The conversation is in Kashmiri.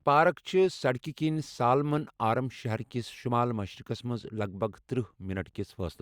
پارک چھِ سڑکہِ کٕنۍ سالمن آرم شہر کِس شمال مشرقَس منٛز لگ بگ تٔرہ منٹ کِس فٲصلَس